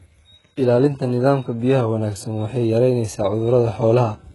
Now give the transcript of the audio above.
Ilaalinta nidaamka biyaha wanaagsan waxay yaraynaysaa cudurada xoolaha.